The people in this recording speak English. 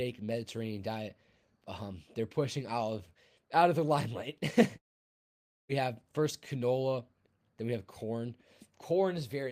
Mediterranean diet. Um, they're pushing olive out of the limelight. have first canola, then we have corn. Corn is very